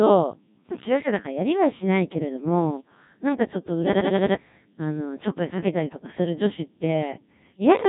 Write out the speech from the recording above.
と、まあ、中学生だからやりはしないけれどもなんかちょっと裏あのちょっかいかけたりとかする女子って嫌じ